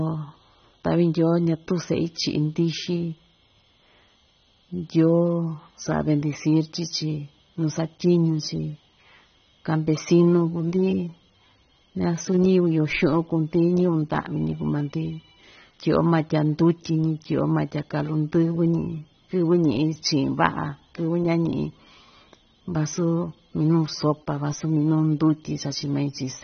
taꞌvi ndyoo ñatuu seꞌi chiꞌi ndixi, ndyoo saꞌa bendicir chii‑chi nuu satyiñu‑chi capesinu kuu‑ndi ñasuu ñayɨvɨ iyo xuꞌun kuu‑ndi ñiyɨvɨ ndaꞌvi‑ñi ku‑maa‑ndi tyiꞌyo maa tya ndutyiñi tyiꞌyo maa tya kalu ndɨvɨ‑ñi kɨvɨ ñiꞌi chiꞌin vaꞌa, kɨvɨ ña‑ñiꞌin vasu minuu sopa vasu minuu ndutyi chachi mai chiꞌin